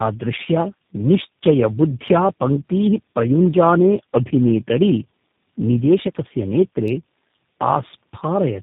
एतादृश्या निश्चयबुद्ध्या पङ्क्तीः प्रयुञ्जाने अभिनेतरि, निदेशकस्य नेत्रे आस्फारयताम्।